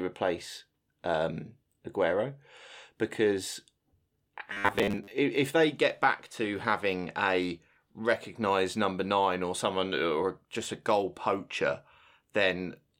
replace um, Aguero because having if they get back to having a recognised number nine or someone or just a goal poacher, then